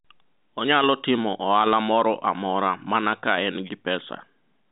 onyalo timo ohala moro amora mana ka en gi pesa